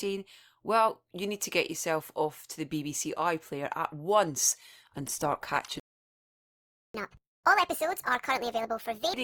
well, you need to get yourself off to the BBC iPlayer at once and start catching up. All episodes are currently available for varying